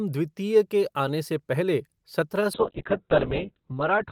द्वितीय के आने से पहले सत्रह सौ इकहत्तर में मराठों